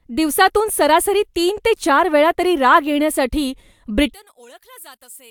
दिवसातून सरासरी तीन ते चार वेळा तरी राग येण्यासाठी ब्रिटन ओळखला जात असे.